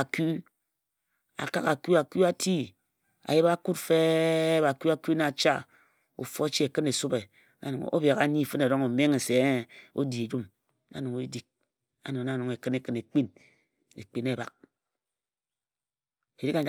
alku a kak aku aku a ti A yip a kut feep aku aku na achae ofu oche e kǝn e subhe na nong o bhegha nnyi o menghe se ee o di ejum. Na nong e dik. Ano na nong e kǝne kǝb e kipin. E kpina e bhak Erik aji